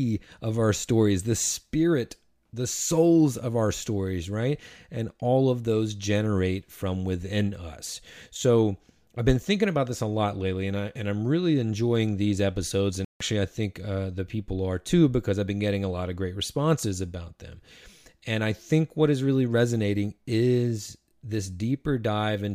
of our stories, the spirit, the souls of our stories, right? And all of those generate from within us. So I've been thinking about this a lot lately, and I and I'm really enjoying these episodes. And actually, I think uh, the people are too because I've been getting a lot of great responses about them. And I think what is really resonating is this deeper dive